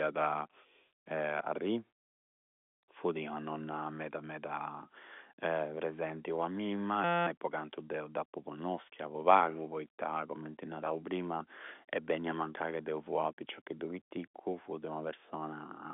fadiada arrì. Fudi ua nonna meda meda presenti po a mimma e po cantu deu d'appu connoschia po pagu poitta commenti narau prima, è bennia a mancai ca deu fui a piccioccheddu a pitticcu. Fudi ua persona